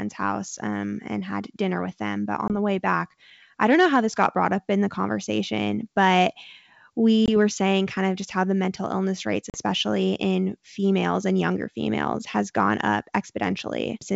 house um, and had dinner with them. But on the way back, I don't know how this got brought up in the conversation, but we were saying kind of just how the mental illness rates, especially in females and younger females, has gone up exponentially since,